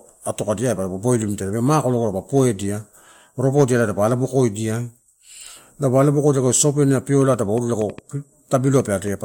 ato kadia aiba boilimudia iba, tape mako lago dapa puedia ropodia dapa alobokdia. Lago dapa puedia ropodia dapa alobokodia, dapa alobokoidia, sosopene piolai dapa iru nalo lago tabiluai.